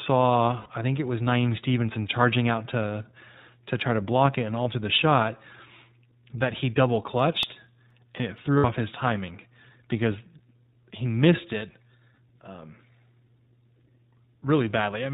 saw, I think it was Niem Stevenson charging out to to try to block it and alter the shot, that he double clutched and it threw off his timing because he missed it um, really badly. I